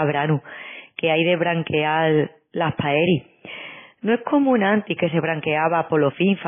branu, que ai de branqueal las paeris. No es comu enantis que se branqueava polos fínfanus